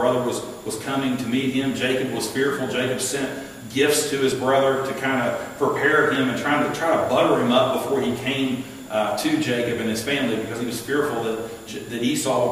brother was, was coming to meet him. Jacob was fearful. Jacob sent gifts to his brother to kind of prepare him and trying to try to butter him up before he came uh, to Jacob and his family because he was fearful that, that Esau